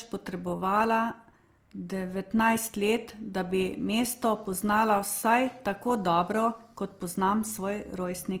potrebovala devetnajst let, da bi mesto poznala vsaj tako dobro, kot poznam svoj rojstni